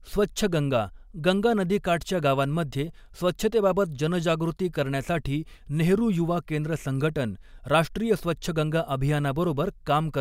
स्वच्छ गंगा गंगा नदीकाठच्या गावांमध्ये स्वच्छतेबाबत जनजागृती करण्यासाठी नेहरु युवा केंद्र संघटन, राष्ट्रीय स्वच्छ गंगा अभियानाबरोबर काम